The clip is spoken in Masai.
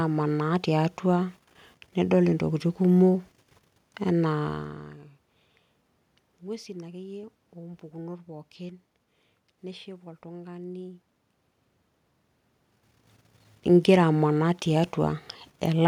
amanaa tiatua nidol intokitin kumok anaa ing'uesi akeyie oompukunot pooki nishipa oltung'ani igira amanaa tiatua ele